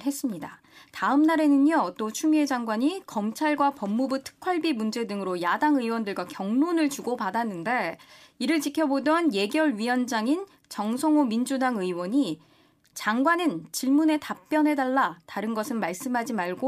말했습니다. 다음 날에는요, 또 추미애 장관이 검찰과 법무부 특활비 문제 등으로 야당 의원들과 경론을 주고받았는데, 이를 지켜보던 예결위원장인 정성호 민주당 의원이 장관은 질문에 답변해달라. 다른 것은 말씀하지 말고